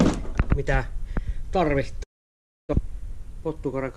mitä tarvittoo pottukara